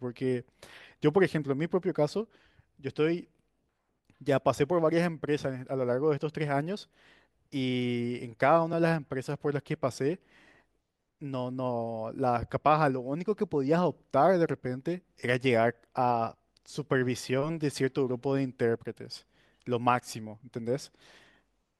porque yo, por ejemplo, en mi propio caso, yo estoy, ya pasé por varias empresas a lo largo de estos tres años y en cada una de las empresas por las que pasé, no, no, La capaz, lo único que podías optar de repente era llegar a supervisión de cierto grupo de intérpretes, lo máximo, ¿entendés?